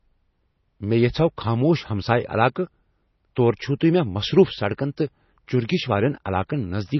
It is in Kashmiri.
مےٚ یَژھاو خاموش ہمسایہ علاقہٕ، توٗرٕ چِھو تُہۍ مےٚ مصروف سڑکن تہٕ چرگش والین علاقن نزدیٖک